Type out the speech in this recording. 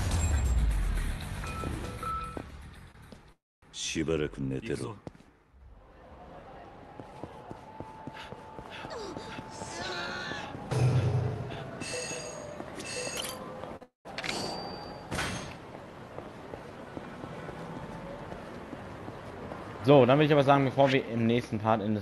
bırakın Netero. So, dann würde ich aber sagen, bevor wir im nächsten Part in das